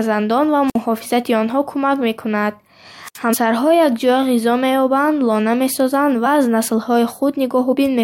фарзандон ва муҳофизати онҳо кӯмак мекунад. Ҳамсарҳо якҷоя ғизо меёбанд, лона месозанд аз наслҳои худ нигоҳубин